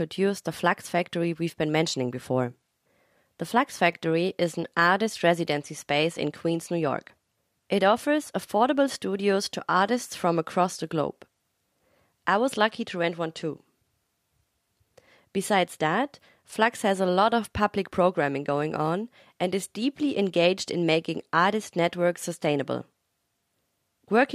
introduce the Flux Factory we've been mentioning before. The Flux Factory is an artist residency space in Queens, New York. It offers affordable studios to artists from across the globe. I was lucky to rent one too. Besides that, Flux has a lot of public programming going on and is deeply engaged in making artist networks sustainable. Working